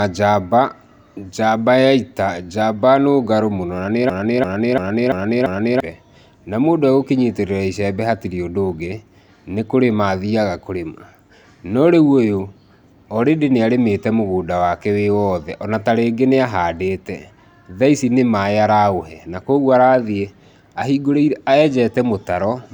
njamba, njamba ya ita, njamba nũngarũ mũno, na nĩrakĩoneka na mũndũ e gũkĩnyitĩrĩra icembe hatirĩ ũndũ ũngĩ, nĩ kũrĩma athiaga kũrĩma, no rĩu ũyũ, o rĩndĩ nĩarĩmĩte mũgũnda wake wĩ wothe, ona tarĩngĩ nĩahandĩte, thaici nĩ maĩ araũhe, na koguo arathiĩ, enjete mũtaro,